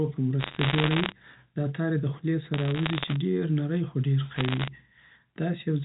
په مرسته جوړیی دا تار یې د خولې سه راوزي، چی ډېر نری، خو ډېر قوي یی داسی یو